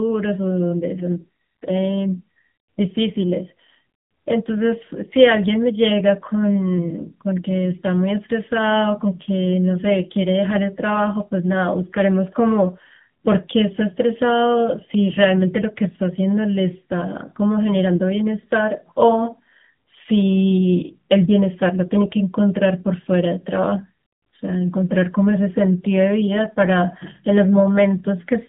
duros o donde son eh, difíciles. Entonces, si alguien me llega con, con que está muy estresado, con que, no sé, quiere dejar el trabajo, pues nada, buscaremos como por qué está estresado, si realmente lo que está haciendo le está como generando bienestar o si el bienestar lo tiene que encontrar por fuera del trabajo. O sea, encontrar como ese sentido de vida para en los momentos que